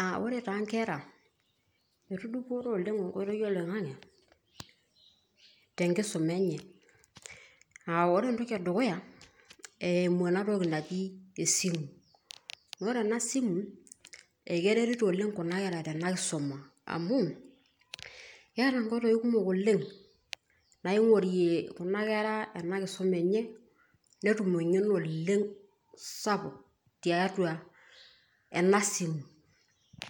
Aa ore taa ingera, etudupore oleng' enkoitoi oloing'ang'e tenkisuma enye, aa ore entoki edukuya naa eimu ena toki naji esimu, ore ena siimu ekeretito oleng' Kuna Kera tenkisuma amu keeta ingoitoi kumok oleng' naing'orie Kuna Kera enkisuma enye netum eng'eno oleng' SAPUK tiatua ena siimu .